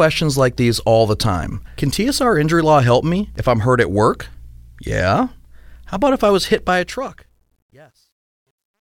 questions like these all the time Can TSR injury law help me if I'm hurt at work? Yeah. How about if I was hit by a truck? Yes. It's simple.